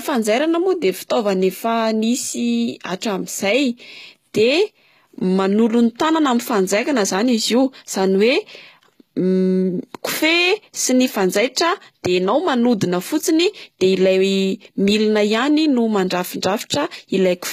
fanjairana moa de fitaovana efa nisy atramin'izay de manolo ny tanana amin'ny fanjairana zany izy io. Izany oe kofehy sy ny fanjaitra de enao manodina fotsiny de ilay milina ihany no mandrafindrafitra ilay